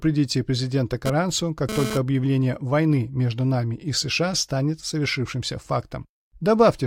предупредите президента Каранцу, как только объявление войны между нами и США станет совершившимся фактом. Добавьте,